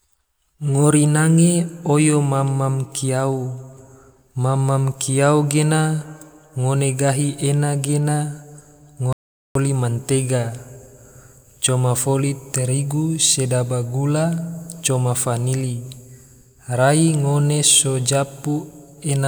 Ngori nange oyo mam-mam kiyau, mam-mam kiyau gena, ngone gahi ena gena, ngone foli mantega, voma foli terigu sedaba gula, coma fanili. rai ngone so japu ena